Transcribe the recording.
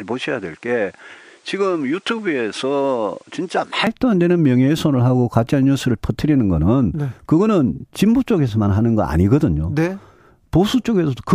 보셔야 될 게 지금 유튜브에서 진짜 말도 안 되는 명예훼손을 하고 가짜 뉴스를 퍼뜨리는 거는 네. 그거는 진보 쪽에서만 하는 거 아니거든요. 네. 보수 쪽에서도